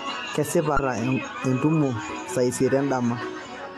kesipa kaata entumo saa isiet endama